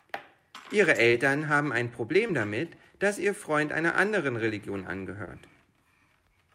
Ihre Eltern haben ein Problem damit, dass ihr Freund einer anderen Religion angehört.